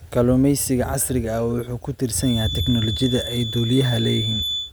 Kalluumeysiga casriga ah wuxuu ku tiirsan yahay tignoolajiyada aan duuliyaha lahayn.